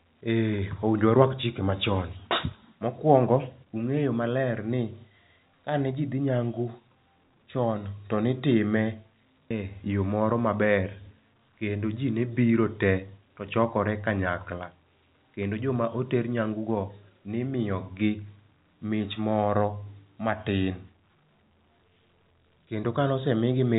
Eeh, onego waruak chike machon, mokuongo ung'eyo maler ni kane jii dhi nyangu chon tone itime e yoo moro maber kendo ji ne biro tee tochokore kanyakla kendo joma oter nyangu go nimiyo gi mich moro matin. Kendo kane osemigi mich